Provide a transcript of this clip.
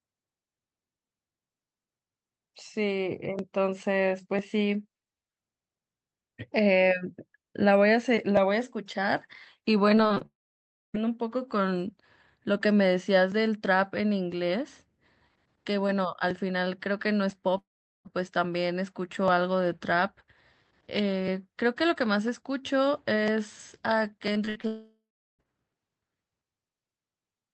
Sí, entonces, pues sí, eh, la voy a, se- la voy a escuchar. Y bueno, un poco con lo que me decías del trap en inglés. que bueno, al final creo que no es pop, pues también escucho algo de trap. Eh, creo que lo que más escucho es a Kendrick